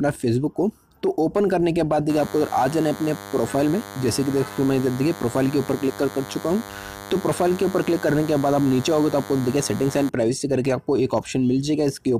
Facebook को तो open करने के बाद देखिए आपको आ जाना है अपने प्रोफाइल में जैसे कि देखो मैं इधर देखिए प्रोफाइल के ऊपर क्लिक कर कर चुका हूँ तो प्रोफाइल के ऊपर क्लिक करने के बाद आप नीचे आओगे तो आपको देखिए सेटिंग्स एंड प्राइवेसी करके आपको एक ऑप्शन मिल जाएगा इसके